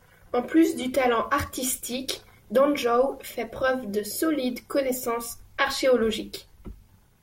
En plus du talent artistique, Danjoy fait preuve de solides connaissances archéologiques.